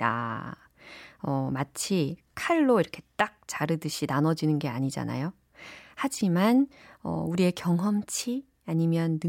날이다. 어, 마치 칼로 이렇게 딱 자르듯이 나눠지는 게 아니잖아요. 하지만, 어, 우리의 경험치 아니면